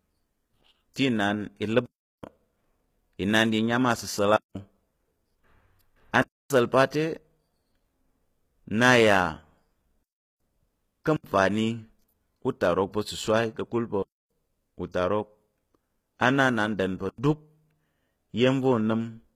te inan ya i ləp inan yà i nyam asəsa̱l anansel pa te, na yà ka̱ nfani utarok pa̱ sosai ka̱kul pa̱ utarok nnandər pa̱ duk iyam va̱ o nəm,